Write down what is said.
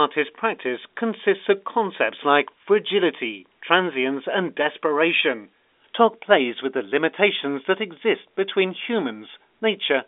artist's practice consists of concepts like fragility, transience, and desperation. Tok plays with the limitations that exist between humans, nature,